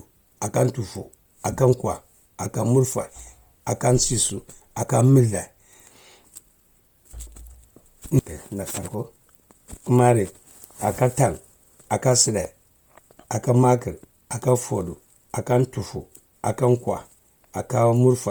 akan tufu, akan kwa, akan murfeh, akan ntsisu, akan mulde, ntsisu kenan ko, akan tan, akan side, akan maker akan fodu, akan tufu, akan kwa, akan murfeh